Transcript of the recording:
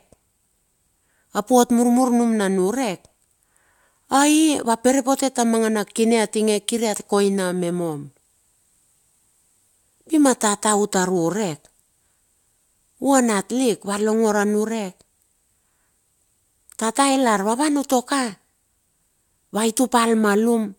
ap uot murmur anum na niurek. Ai va perepote ta mangana kine a tinge kir ia koina me mom. Pi ma tata u tar urek, u anat lik va longor aniurek, tata ia lar, va wan utuaka vaitupa al malum.